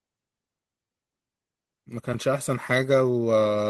ما كانش احسن حاجه و...